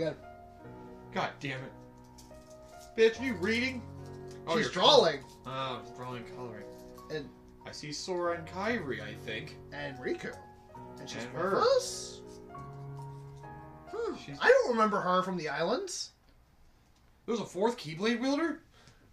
again. God damn it. Bitch, you reading? Oh, She's drawing. Color. Oh, drawing, coloring. And I see Sora and Kairi, I think. And Riku. And she's and her. us? Hmm. She's... I don't remember her from the islands. There was a fourth Keyblade wielder?